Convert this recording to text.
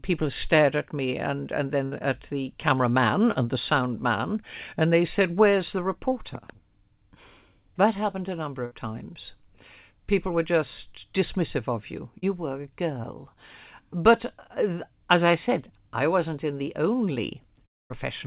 people stared at me and, and then at the cameraman and the sound man, and they said, Where's the reporter? That happened a number of times. People were just dismissive of you. You were a girl. But uh, as I said, I wasn't in the only professional